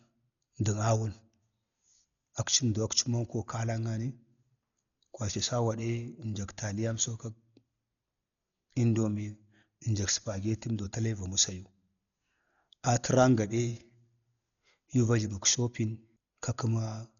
dən awun. akciəm doo akci mənko kalangane, kwaci sawadee ənjak taliyamso ko indomie dək spagetəmdo tala yuu va məsayu atəran gade yuu va jləmək shopping kak kəma